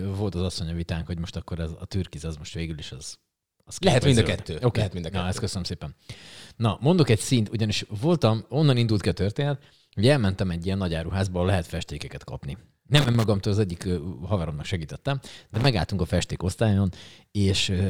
volt az asszony a vitánk, hogy most akkor ez, a türkiz az most végül is az. az lehet mind a kettő. Okay. Lehet mind a kettő. Na, ezt köszönöm szépen. Na, mondok egy szint, ugyanis voltam, onnan indult ki a történet, hogy elmentem egy ilyen nagy áruházba, lehet festékeket kapni. Nem önmagamtól, az egyik haveromnak segítettem, de megálltunk a festék osztályon, és